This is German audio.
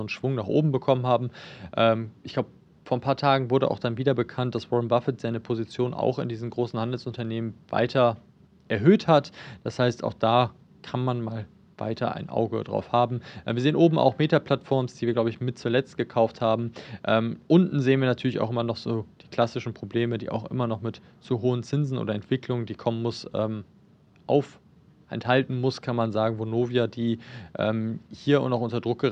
einen Schwung nach oben bekommen haben. Ähm, ich glaube, vor ein paar Tagen wurde auch dann wieder bekannt, dass Warren Buffett seine Position auch in diesen großen Handelsunternehmen weiter erhöht hat. Das heißt, auch da kann man mal weiter ein Auge drauf haben. Äh, wir sehen oben auch Meta-Plattforms, die wir, glaube ich, mit zuletzt gekauft haben. Ähm, unten sehen wir natürlich auch immer noch so die klassischen Probleme, die auch immer noch mit zu hohen Zinsen oder Entwicklungen, die kommen muss, ähm, auf enthalten muss, kann man sagen, Vonovia, die ähm, hier auch noch unter Druck